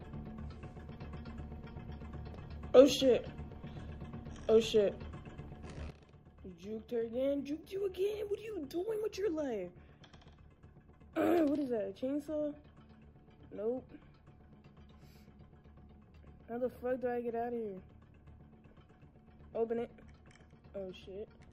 Oh shit. Oh shit. Juked her again. Juked you again. What are you doing with your life? what is that? A chainsaw? Nope. How the fuck do I get out of here? Open it. Oh shit.